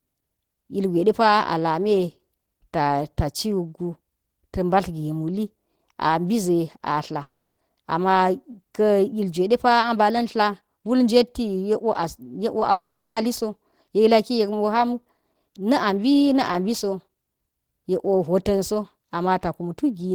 ilgwe depa alamiye ta ciwu gu ta̱ ba̱t gi muli a mbize a tla, am kv ilgwe depa a mbv lant la wul njwuity yek o nali so yek lki yek ham na a bi na abiso yek wo hwoti so amata kum tuk